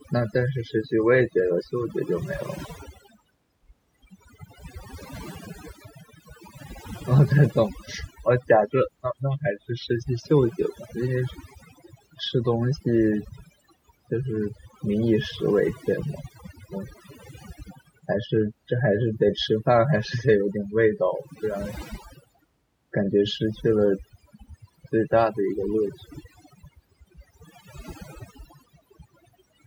那但是失去味觉了，嗅觉就没了吗。我才再动我假设那那还是失去嗅觉吧，毕竟是吃东西就是民以食为天嘛。哦，还是这还是得吃饭，还是得有点味道，不然感觉失去了最大的一个乐趣。